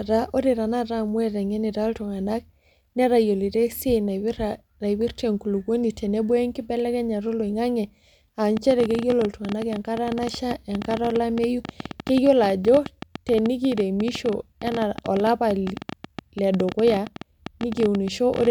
wore tenakata amu etengenita iltunganak, netayiolito esiai naipirta enkuluponi tenebo enkibelekenyata oloingange, aa nchere keyiolo iltunganak enkata nasha, enkata olameyu, keyiolo ajo, tenikiremisho enaa olapa ledukuya, nikiunisho ore